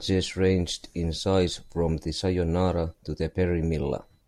yachts ranged in size from the "Sayonara" to the "Berrimilla".